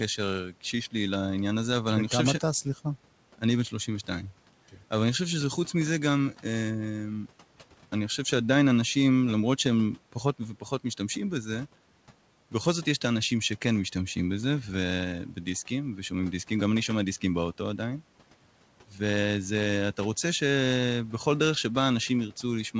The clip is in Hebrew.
הרגשי שלי לעניין הזה, אבל אני חושב ש... וכמה אתה, סליחה? אני בן 32. Okay. אוקיי. אבל אני חושב שזה חוץ מזה גם, אה, אני חושב שעדיין אנשים, למרות שהם פחות ופחות משתמשים בזה, בכל זאת יש את האנשים שכן משתמשים בזה, ובדיסקים, ושומעים דיסקים. גם אני שומע דיסקים באוטו עדיין. וזה, אתה רוצה שבכל דרך שבה אנשים ירצו לשמוע